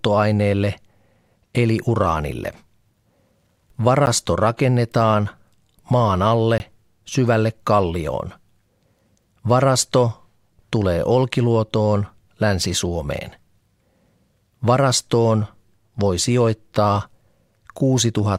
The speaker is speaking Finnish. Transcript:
ydinpolttoaineelle eli uraanille. Varasto rakennetaan maan alle syvälle kallioon. Varasto tulee Olkiluotoon, Länsi-Suomeen. Varastoon voi sijoittaa